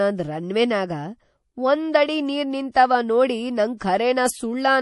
ರನ್ವೇನ್ಯಾಗ ಒಂದ್ ಅಡಿ ನೀರ್‌ ನಿಂತಾವ ನೋಡಿ ನಂಗ ಖರೇನ ಸುಳ್ಳ